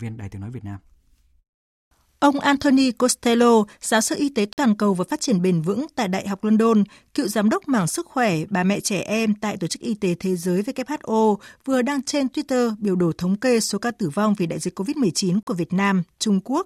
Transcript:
viên Đài Tiếng Nói Việt Nam. Ông Anthony Costello, giáo sư y tế toàn cầu và phát triển bền vững tại Đại học London, cựu giám đốc mảng sức khỏe bà mẹ trẻ em tại Tổ chức Y tế Thế giới WHO, vừa đăng trên Twitter biểu đồ thống kê số ca tử vong vì đại dịch COVID-19 của Việt Nam, Trung Quốc,